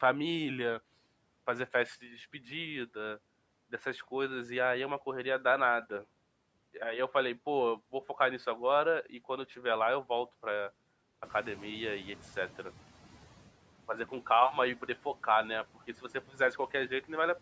família, fazer festa de despedida, dessas coisas. E aí é uma correria danada. Aí eu falei, pô, eu vou focar nisso agora e quando eu estiver lá eu volto pra academia e etc. Fazer com calma e poder focar, né? Porque se você fizer de qualquer jeito, nem vale a